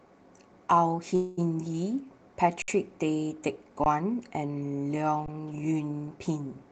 Au Hing Yee Patrick Tay Teck Guan and Leong Yoon Pin